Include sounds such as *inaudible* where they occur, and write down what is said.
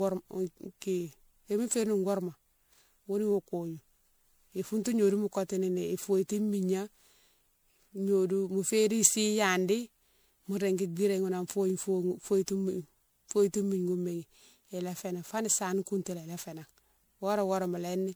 kourma ki *hesitation* yomé férine kourma ghounne iwa kognou ifountou gnodiou mo kotouni ni ifoye toune migna, gnodiou mo férine si yadi mo régui biréghi ghounne a foyine foyine *hesitation* foye toune migni ghoune béghine ila fénan foni sane koutoulan ila fénan horé horé mo léni